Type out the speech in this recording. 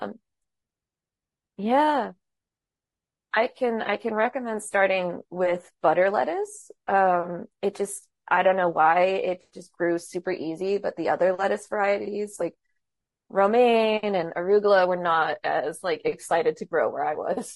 yeah, I can I can recommend starting with butter lettuce. Um, it just I don't know why it just grew super easy, but the other lettuce varieties like romaine and arugula were not as like excited to grow where I was.